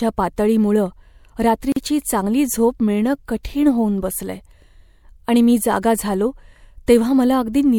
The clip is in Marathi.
पातळीमुळं रात्रीची चांगली झोप मिळणं कठीण होऊन बसलंय आणि मी जागा झालो तेव्हां मला अगदी